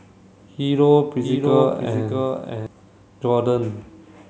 Hideo Priscilla and Jordon